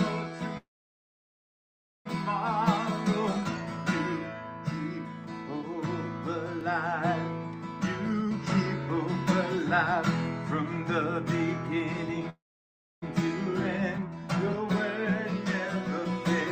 tomorrow. You keep hope alive, you keep hope alive from the beginning to end. Your word never